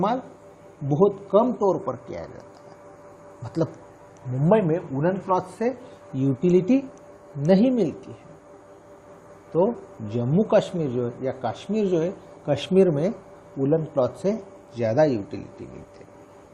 बहुत कम तौर पर किया जाता है मतलब मुंबई में उलन क्लॉथ से यूटिलिटी नहीं मिलती है तो जम्मू कश्मीर जो है या कश्मीर जो है कश्मीर में उलन क्लॉथ से ज़्यादा यूटिलिटी मिलती है